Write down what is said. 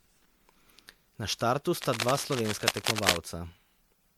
Na štartu sta dva slovenska tekmovalca.